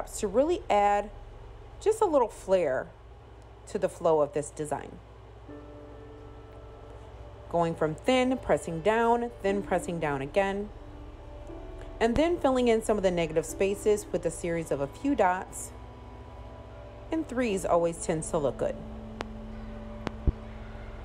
to really add just a little flair to the flow of this design. Going from thin, pressing down, then pressing down again, and then filling in some of the negative spaces with a series of a few dots and threes always tends to look good.